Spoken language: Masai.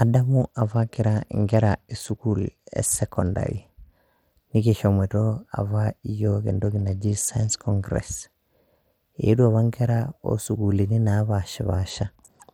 Adamu apa Kira nkera, esukuul esekondary nikishomoito apa iyiok entoki naji science congress eetuo apa inkera ooh sukuuluni naapashpasha